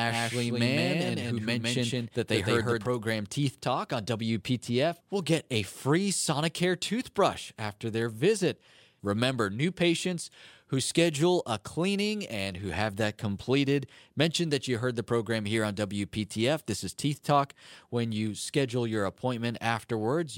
Ashley Mann and who mention that they heard the program Teeth Talk on WPTF will get a free Sonicare toothbrush after their visit. Remember, new patients who schedule a cleaning and who have that completed, mention that you heard the program here on WPTF. This is Teeth Talk. When you schedule your appointment afterwards,